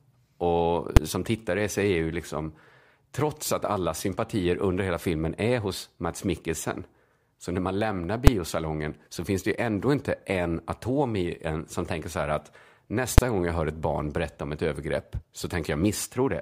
Och som tittare så är ju liksom, trots att alla sympatier under hela filmen är hos Mats Mikkelsen, så när man lämnar biosalongen så finns det ju ändå inte en atom i en som tänker så här att nästa gång jag hör ett barn berätta om ett övergrepp så tänker jag misstro det.